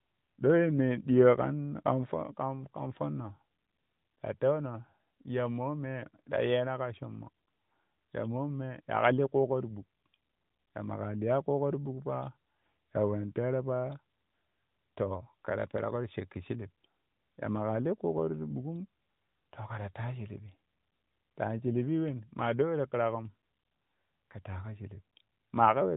ɗo we ne diyo kan kam fonno ta teuno ya mo me ta yeeno ka shommo ya moo mee yaƙo li ƙuƙo ti ɓuk ya maƙe liyan ƙuƙo ti ɓuk pa ya wen teere pa to kɛ ta pereƙo ti shakki shilib ya maƙa li ƙuƙo ti ɓukum to kɛ ta taa shilib taa shilibi wen maa ɗoo we ti ƙina ƙom maa ka we